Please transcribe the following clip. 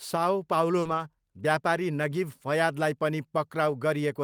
Sao पाउलोमा व्यापारी Nagib फयादलाई पनि पक्राउ गरिएको